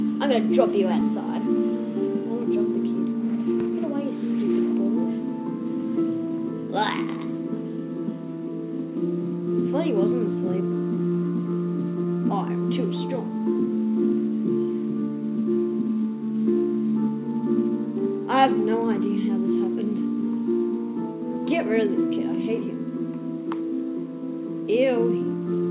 gonna drop you outside. I wanna drop the kid. Get away, you stupid ball. Blah. I thought he wasn't asleep. Oh, I'm too strong. I have no idea how this happened. Get rid of this kid, I hate him. Ew, he